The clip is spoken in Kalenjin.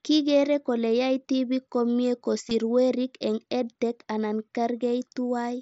Kikere kole yae tipik komie kosir werik eng' EdTech anan karkei tuwai